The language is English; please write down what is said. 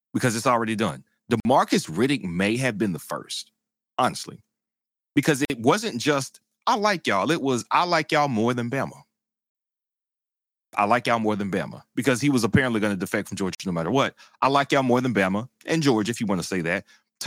because it's already done. Demarcus Riddick may have been the first, honestly, because it wasn't just, I like y'all. It was, I like y'all more than Bama. I like y'all more than Bama because he was apparently going to defect from Georgia no matter what. I like y'all more than Bama and Georgia, if you want to say that.